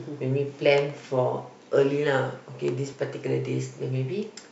maybe plan for early lah okay these particular days like maybe